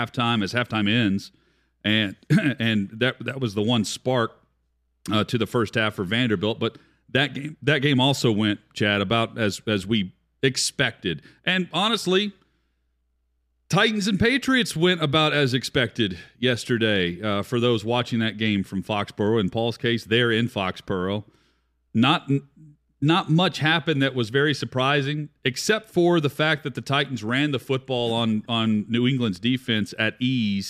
halftime as halftime ends. And, and that, that was the one spark uh, to the first half for Vanderbilt. But that game, that game also went, Chad, about as, as we expected. And honestly, Titans and Patriots went about as expected yesterday uh, for those watching that game from Foxborough. In Paul's case, they're in Foxborough. Not not much happened that was very surprising, except for the fact that the Titans ran the football on on New England's defense at ease